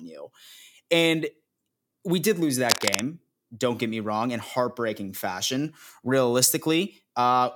you. And we did lose that game don't get me wrong, in heartbreaking fashion. Realistically, uh,